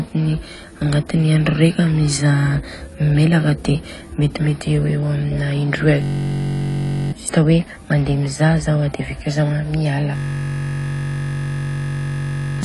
mizaha mailaka de mety mety eo amin'ny indroy juste hoe mandeha mizaha zaho an de avekeo zaho an miala,